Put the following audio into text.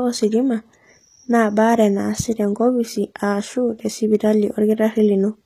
ositima naa baare nasi tenkopisi aashu sipitali olkitarri lino.